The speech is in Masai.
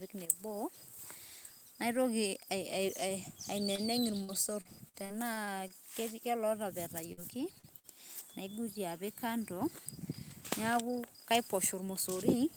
apik nebo. Naitoki aineneng ilmosor tenaa koloo tepetayioki naing`utie apik kando niaku kaiposh olmosori